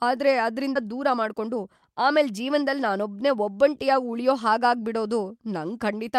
ಆದ್ರೆ ಅದ್ರಿಂದ ದೂರ ಮಾಡ್ಕೊಂಡು ಆಮೇಲೆ ಜೀವ್ನದಲ್ಲಿ ನಾನೊಬ್ನೇ ಒಬ್ಬಂಟಿಯಾಗ್ ಉಳ್ಯೋ ಹಾಗಾಗ್ಬಿಡೋದು ನಂಗ್‌ ಖಂಡಿತಾ